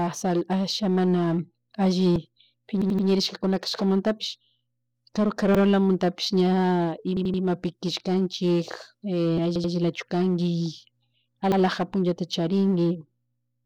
kishas asha mana alli, piñarishkunashkamantapish, karu, karumuntapish ña imapi kishkanchik allilachu kanchi alaja punllata charinki